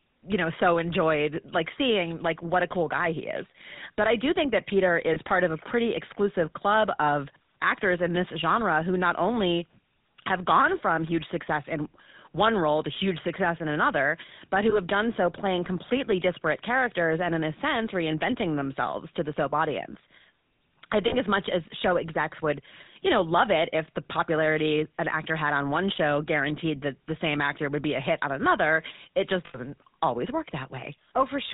you know, so enjoyed like seeing like what a cool guy he is. But I do think that Peter is part of a pretty exclusive club of actors in this genre who not only have gone from huge success in one role to huge success in another, but who done so playing completely disparate characters and, in a sense, reinventing themselves to the soap audience. I think as much as show execs would, you know, love it if the popularity an actor had on one show guaranteed that the same actor would be a hit on another, it just doesn't always work that way. Oh, for